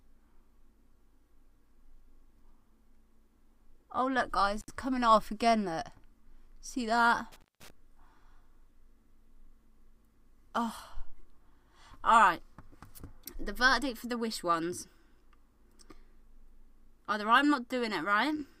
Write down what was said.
Oh look guys, coming off again look. See that? Oh. Alright. The verdict for the wish ones. Either I'm not doing it right